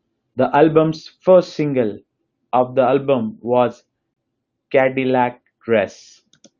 The album's first single of the album was "Cadillac Dress".